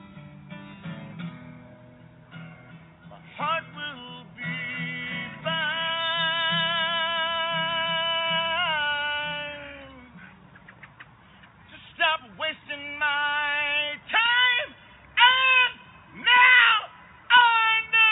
My heart will be fine. Just stop wasting my time.